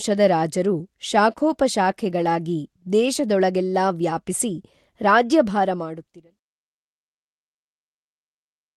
ವಂಶದ ರಾಜರು ಶಾಖೋಪಶಾಖೆಗ ಳಾಗಿ ದೇಶದೊಳಗೇಲ್ಲಾ ವ್ಯಾಪಿಸಿ ರಾಜ್ಯಭಾರ ಮಾಡುತ್ತಿರಲು ಕಲ್ಯಾಣೀ ಚಾಳುಕ್ಯರೆಂದು